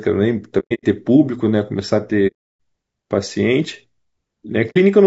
que eu lembro, também ter público, né? Começar a ter paciente. Né? Clínica eu não